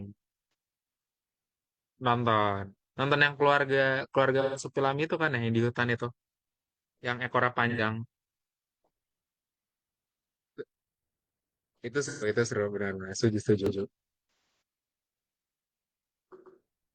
nonton. Nonton yang keluarga keluarga Marsupilami itu kan ya, yang di hutan itu, yang ekornya panjang. Itu itu seru benar-benar. Setuju, setuju.